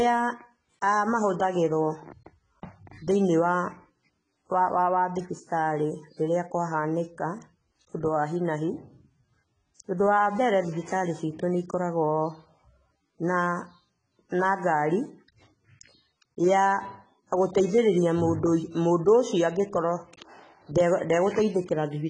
mahũthagĩrwo thĩinĩ wa wwa thibitarĩ rĩrĩa kwa hanĩka ũndũ wa hinahi ũndũ wa mbere thibitari citũ nĩ cikoragwo na na ngari, ya gũteithĩrĩria mũndũ mũndũ ũcio angĩ korwo ndegũteithĩkĩra